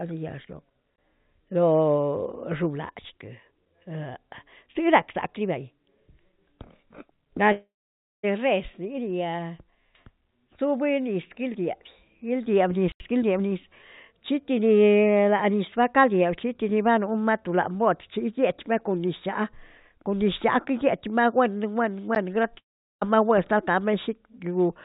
loo xoblallchkeꞌ tirakzaklibay, naꞌ de res yiribia subuenis kildia' kildiaꞌ bnix kildiaꞌ bnix chikininie lanix ba kaldieꞌ chikini banon matolabot chiꞌiyet ba ko nishcha'a kon nishyaa kiiyet maꞌjwan wanwan grate talkamawe talka meshit